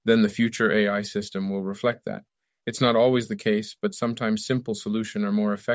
then the future AI system will reflect that. It's not always the case, but sometimes simple solutions are more